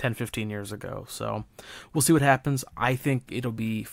10, 15 years ago. So we'll see what happens. I think it'll be